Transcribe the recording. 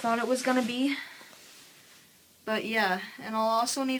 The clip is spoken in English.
thought it was going to be. But yeah, and I'll also need